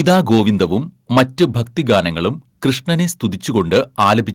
ഗോവിന്ദവും മറ്റ് ഭക്തിഗാനങ്ങളും കൃഷ്ണനെ സ്തുതിച്ചുകൊണ്ട്